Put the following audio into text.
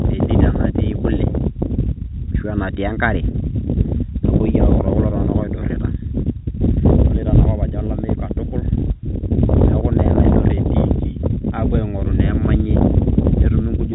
elita natii kule, ashu enatii enkare. Napoi aok te kulo tung'anak odurrita. Adolita enakop ajo olameyu katukul. Neeku naa enaidurra etiiki, apuo aing'oru ineemanyi. Netumi inkujit